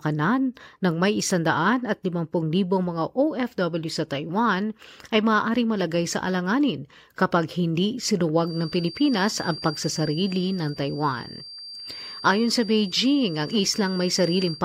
kapakanan ng may 150,000 mga OFW sa Taiwan ay maaaring malagay sa alanganin kapag hindi sinuwag ng Pilipinas ang pagsasarili ng Taiwan. Ayon sa Beijing, ang islang may sariling